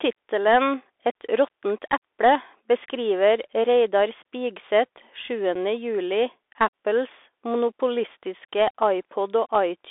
tittelen «Et råttent eple» beskriver Reidar Spigseth 7. juli Apples monopolistiske iPod- og